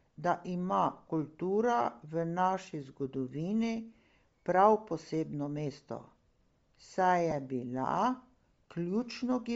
da ima kultura v naši zgodovini prav posebno mesto, saj je bila ključno